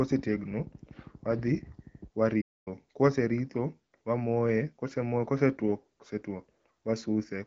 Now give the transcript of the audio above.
ka osetegno to wadhi waritho, ka waseritho wamoye, kose tuo, wasuse,